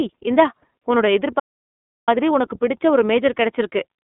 இந்தா உன்னோட எதிர்பார்ப்புக்கு மாதிரி உனக்குப் பிடிச்ச ஒரு மேஜர் கெடச்சிருக்கு